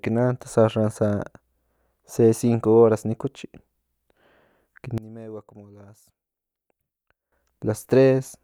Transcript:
ken antes se 5 horas ni cochi ni mehua como las 3